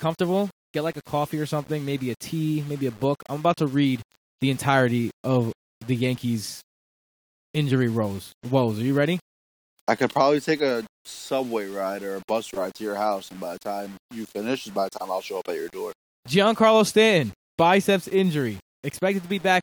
comfortable get like a coffee or something, maybe a tea, maybe a book. I'm about to read the entirety of the Yankees injury woes. Woes. Are you ready? I could probably take a subway ride or a bus ride to your house, and by the time you finish, by the time I'll show up at your door. Giancarlo Stanton biceps injury expected to be back